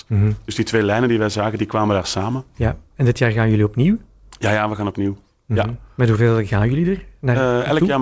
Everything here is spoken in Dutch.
Mhm. Dus die twee lijnen die wij zagen, die kwamen daar samen. Ja, en dit jaar gaan jullie opnieuw? Ja, ja, we gaan opnieuw. Ja. Mhm. Met hoeveel gaan jullie er? Naar uh, elk jaar